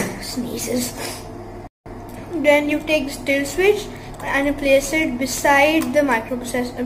sneezes then you take the still switch and you place it beside the microprocessor